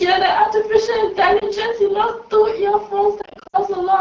hear that artificial intelligence he lost two earphones that cost a lot